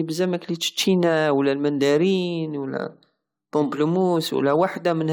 بزاف مكليتش التشينة ولا المندارين ولابومبلوموس من